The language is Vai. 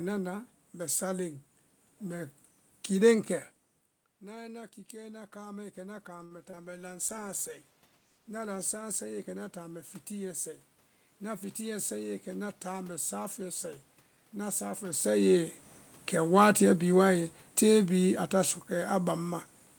ŋna na ŋmbɛ sa leŋ, ŋmbɛ ki leŋ kɛ, ŋna nae ŋna kikɛe ŋna kamae kɛ na kama ŋmbɛ táa ŋmbɛ laŋsah̃ sɛi, ŋna laŋsah̃ sɛie kɛ ŋna táa mbɛ fitiɛ sɛi, ŋna fitiɛ sɛie kɛ ŋna táa ŋmbɛ safuɛ sɛi, ŋna safuɛ sɛiee kɛ watiɛ bhi wae tee bhi a ta sɔkɛɛ a baŋ ŋma